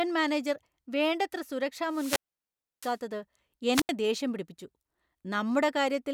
Event manager വേണ്ടത്ര സുരക്ഷാ എടുക്കാത്തത് ദേഷ്യം പിടിപ്പിച്ചു . നമ്മുടെ കാര്യത്തിൽ